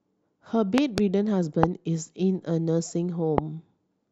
her bedridden husband is in a nursing home